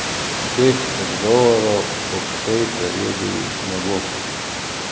Vseh odgovorov ob tej tragediji ne bo.